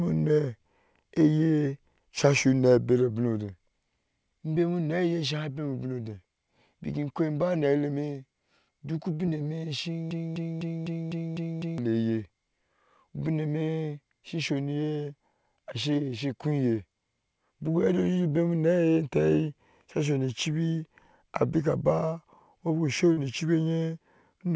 unɛɛ eye asha unɛɛ a beri abin odɛɛ ibemi unɛɛ eye ashaa bermi ubang odɛɛ bikin koh inba ni ahɛi eme duk ubin eme lɛɛi iye ubineme shin shonwe asha khui yeh bukuheti ushujuu bani unee iye etɛɛei sha shomi icibi abika baa ŋo buku sheno ni kibi nyeh